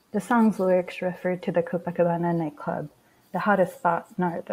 The song's lyrics refer to the Copacabana nightclub, "the hottest spot north